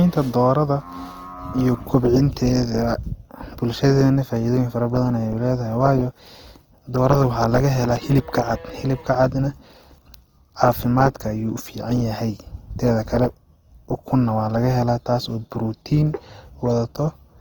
doorada iyo kobcinteeda bulshadeena faidooyin fara badan ayay uleydahay waayo waxaa laga helaa hilibka cad hilibka cad nah caafimadka ayu ufican yahay teedakale ukun nah wa laga helaa taas oo protein wadato